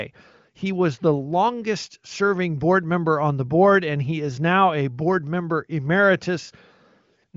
He was the longest serving board member on the board, and he is now a board member emeritus.